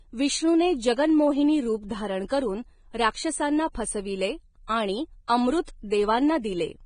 विष्णूने जगन्मोहिनी रूप धारण करून राक्षसांना फसविले आणि अमृत देवांना दिले.